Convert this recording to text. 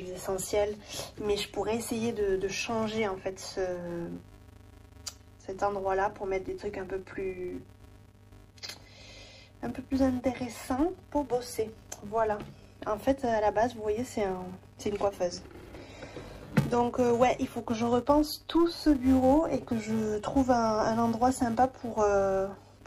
huiles essentielles. Mais je pourrais essayer de, changer en fait ce, cet endroit-là pour mettre des trucs un peu plus un peu plus intéressants pour bosser. Voilà. En fait, à la base, vous voyez, c'est une coiffeuse. Donc euh, ouais, il faut que je repense tout ce bureau et que je trouve un, endroit sympa pour, euh,